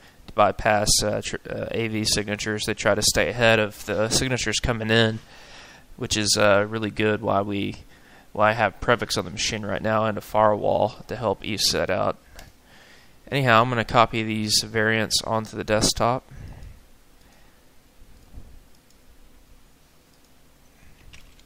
to bypass uh, uh, AV signatures. They try to stay ahead of the signatures coming in, which is really good. Why we why I have Prevx on the machine right now and a firewall to help ease that out. Anyhow, I'm going to copy these variants onto the desktop.